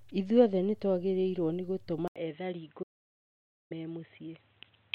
Ithuothe nĩtwagĩrĩirwo nĩ gũtũma ethari ngũĩ me mũciĩ